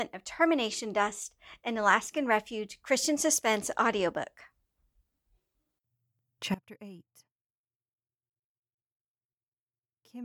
of Termination Dust, an Alaskan Refuge Christian Suspense audiobook. Chapter 8 Kimmy